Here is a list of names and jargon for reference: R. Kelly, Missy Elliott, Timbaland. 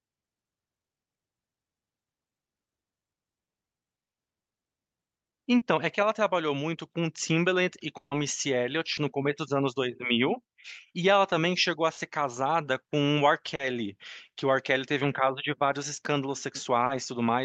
Então, é que ela trabalhou muito com Timbaland e com a Missy Elliott no começo dos anos 2000. E ela também chegou a ser casada com o R. Kelly, que o R. Kelly teve um caso de vários escândalos sexuais e tudo mais,